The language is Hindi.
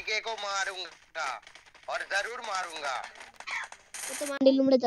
भाई को मारूंगा और जरूर मारूंगा वो तो मान लूमड़ा